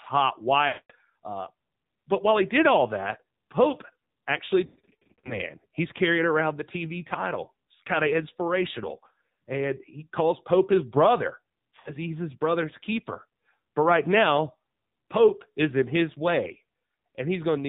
hot wife. Uh, but while he did all that, Pope actually became the man. He's carrying around the TV title. It's kind of inspirational. And he calls Pope his brother, says he's his brother's keeper. But right now, Pope is in his way and he's going to